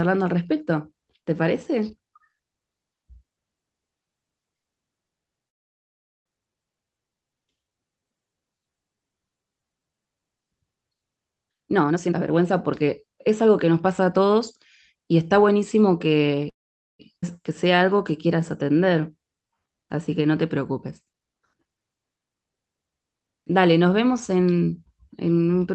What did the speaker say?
charlando al respecto. ¿Te parece? No, no sientas vergüenza porque es algo que nos pasa a todos y está buenísimo que, es- que sea algo que quieras atender, así que no te preocupes. Dale, nos vemos en, en un